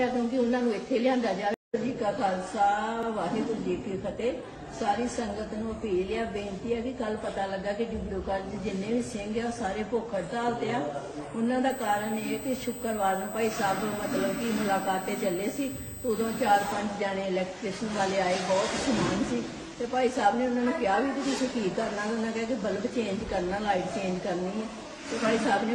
ਹੈ ਕਿਉਂਕਿ ਉਹਨਾਂ ਨੂੰ ਇੱਥੇ ਲਿਆਂਦਾ ਜਾਵੇ ਜੀ ਕਾ ਖਾਲਸਾ ਵਾਹਿਗੁਰੂ ਜੀ ਕੀ ਫਤਿਹ ਸਾਰੀ ਸੰਗਤ ਨੂੰ ਅਪੀਲ ਹੈ ਬੇਨਤੀ ਹੈ ਕਿ ਕੱਲ ਪਤਾ ਲੱਗਾ ਕਿ ਡਿਬਲੂ ਕਾਲਜ ਜਿੰਨੇ ਵੀ ਸਿੰਘ ਆ ਉਹ ਸਾਰੇ ਭੁੱਖ ਹੜਤਾਲ ਤੇ ਆ ਉਹਨਾਂ ਦਾ ਕਾਰਨ ਇਹ ਕਿ ਸ਼ੁੱਕਰਵਾਰ ਨੂੰ ਭਾਈ ਸਾਹਿਬ ਨੂੰ ਮਤਲਬ ਕਿ ਮੁਲਾਕਾਤੇ ਚੱਲੇ ਸੀ ਉਦੋਂ ਚਾਰ ਪੰਜ ਜਾਣੇ ਇਲੈਕਟ੍ਰੀਸ਼ੀਅਨ ਵਾਲੇ ਆਏ ਬਹੁਤ ਸਮਾਨ ਸੀ ਤੇ ਭਾਈ ਸਾਹਿਬ ਨੇ ਉਹਨਾਂ ਨੂੰ ਕਿਹਾ ਵੀ ਤੁਸੀਂ ਕੀ ਕਰਨਾ ਉਹਨਾਂ ਕਹਿੰਦੇ ਬਲਬ ਚੇਂਜ ਕਰਨਾ ਲਾਈਟ ਚੇਂਜ ਕਰਨੀ ਹੈ ਤੇ ਭਾਈ ਸਾਹਿਬ ਨੇ